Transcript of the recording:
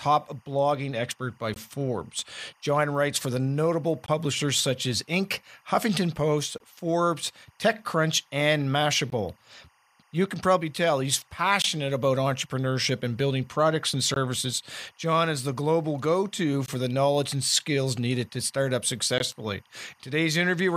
top blogging expert by Forbes. John writes for the notable publishers such as Inc., Huffington Post, Forbes, TechCrunch, and Mashable you can probably tell he's passionate about entrepreneurship and building products and services. John is the global go to for the knowledge and skills needed to start up successfully. Today's interview, we're